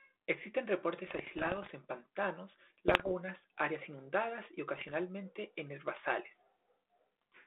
Existen reportes aislados en pantanos, lagunas, áreas inundadas y ocasionalmente en herbazales.